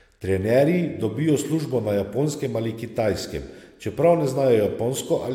Trenerji dobijo službo na Japonskem ali Kitajskem, čeprav ne znajo japonsko